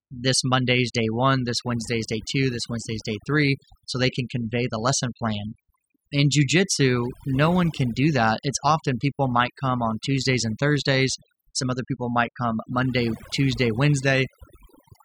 this Monday's day one, this Wednesday's day two, this Wednesday's day three, so they can convey the lesson plan. In jujitsu, no one can do that. It's often people might come on Tuesdays and Thursdays. Some other people might come Monday, Tuesday, Wednesday.